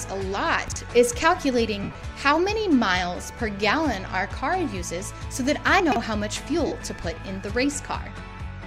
a lot is calculating how many miles per gallon our car uses so that I know how much fuel to put in the race car.